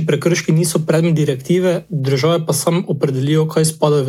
prekrški niso predmet direktive, države pa same opredelijo, kaj spada